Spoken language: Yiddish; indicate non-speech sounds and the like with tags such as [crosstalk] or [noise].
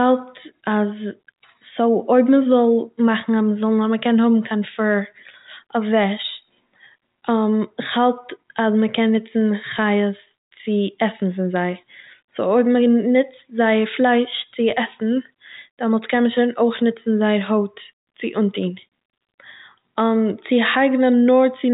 האלט אז סו, אויב מ'זאל מאכן אז מ'זאל קענען האבן קיין פארר אויף וועש, [hesitation] איך האלט אז מ'קען ניצן חיות צו עסן פון זיי. סו, אויב מען ניצט זייער פלייש צו עסן דעמאלטס קען מען שוין אויך ניצן זייער הויט צו אנטוהן. [hesitation] צו הרג'ענען נאר צו